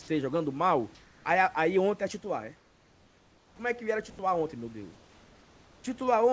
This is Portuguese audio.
jogando mal. Aí, aí ontem é titular, é? Como é que vieram titular ontem, meu Deus? Titular